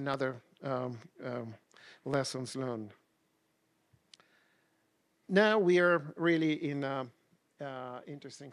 another um, um, lessons learned. Now we are really in an interesting